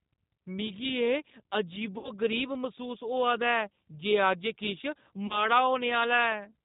मिगी एह् अजीबो-गरीब मसूस होआ दा ऐ जे अज्ज किश माड़ा होने आह्‌ला ऐ।